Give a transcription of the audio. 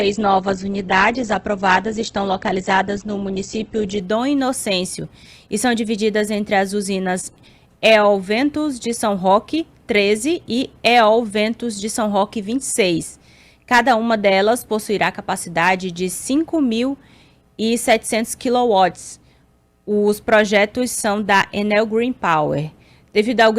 novas unidades aprovadas estão localizadas no município de Dom Inocêncio e são divididas entre as usinas EOL Ventos de São Roque 13 e EOL Ventos de São Roque 26. Cada uma delas possuirá capacidade de 5.700 kW, os projetos são da Enel Green Power. Devido ao